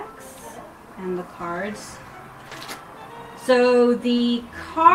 wax, and the cards so the